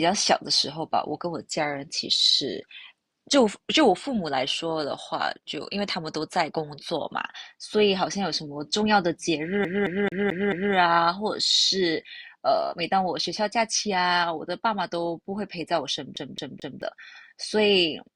较小的时候吧，我跟我家人其实，就我就我父母来说的话，就因为他们都在工作嘛，所以好像有什么重要的节日啊，或者是呃，每当我学校假期啊，我的爸妈都不会陪在我身的，所以